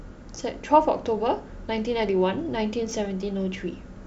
twelve October nineteen ninety one nineteen seventeen O three